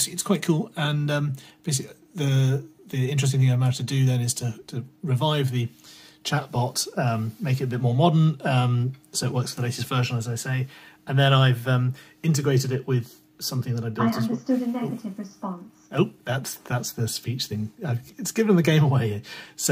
it's quite cool. And um, basically, the the interesting thing I managed to do then is to to revive the chatbot, um, make it a bit more modern, um, so it works for the latest version, as I say. And then I've um, integrated it with something that I built. I understood well. a negative oh. response. Oh, that's that's the speech thing. It's given the game away.